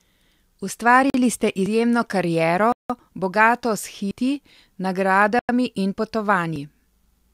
Ustvarili ste izjemno kariero, bogato s hiti, nagradami in potovanji.